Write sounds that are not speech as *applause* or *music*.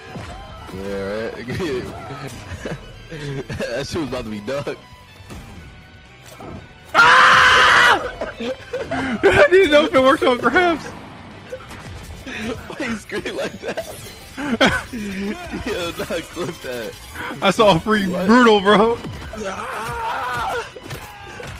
Yeah, right? *laughs* that shit was about to be dug. Ah! *laughs* I didn't know if it worked on grabs. *laughs* Why you scream like that? Yo, not clip that. I saw a free brutal, bro. Ah!